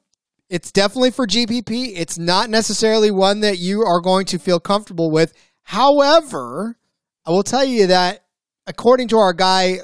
It's definitely for GPP. It's not necessarily one that you are going to feel comfortable with. However, I will tell you that according to our guy,